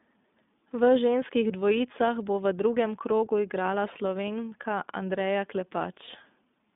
V ženskih dvojicah bo v drugem krogu igrala Slovenka Andreja Klepač.